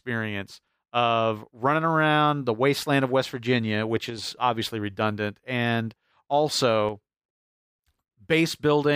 experience of running around the wasteland of West Virginia, which is obviously redundant, and also base building,